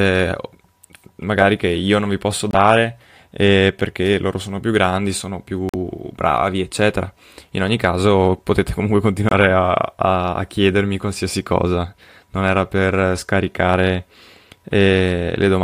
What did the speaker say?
eh, magari che io non vi posso dare eh, perché loro sono più grandi, sono più bravi, eccetera. In ogni caso potete comunque continuare a, a, a chiedermi qualsiasi cosa, non era per scaricare eh, le